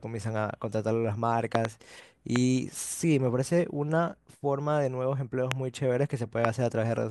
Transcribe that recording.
comienzan a contratar a las marcas. Y sí, me parece una forma de nuevos empleos muy chéveres que se puede hacer a través de redes